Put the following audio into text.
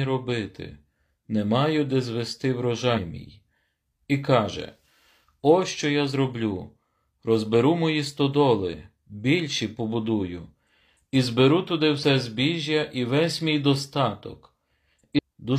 робити? Не маю де звести врожай мій. І каже: Ось що я зроблю. Розберу мої стодоли, більші побудую, і зберу туди все збіжжя і весь мій достаток, і скажу душі моїй,